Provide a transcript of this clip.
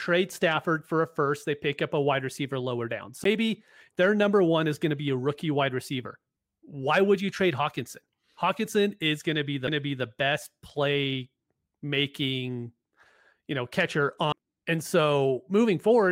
trade Stafford for a first, they pick up a wide receiver lower down. So maybe their number one is going to be a rookie wide receiver. Why would you trade Hockenson? Hockenson is going to be the best play making, you know, catcher on And so moving forward,